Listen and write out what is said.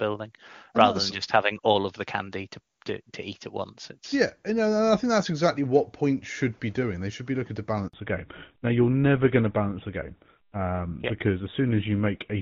building, rather than just having all of the candy to to, to eat at once. It's... Yeah, and uh, I think that's exactly what points should be doing. They should be looking to balance the game. Now you're never going to balance the game um, yeah. because as soon as you make a